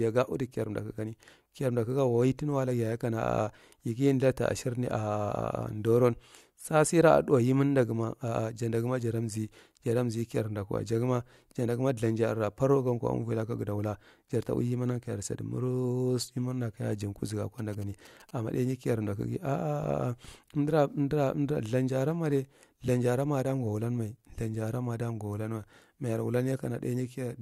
biya ga uidi kiyar mdakigani, kiyar mdakugan wai tanu wulaga yaye, a’a yigi yinthadi ta shirni. A’a a ndoran sasira aɗuwa yimindagama, a’a janda sama, jada mzikiyar mdalluwa jagama jadumzi kiyar mdukuwa kiyar mdukuwa. Jagama, jandakuma lthanja arera prangankwa umvilaka gada wula jarta uiviminan kayar sadi marasa. Yimanna kana ja kuzagakwadam, amma ɗainya kayar mdakugage a’a amdara, amdara lthanji aran made, lthanji arama dungwa wulanme, lthanji aranma adungwa wulanwa. Mayu wulanye kana ɗaigi kaya.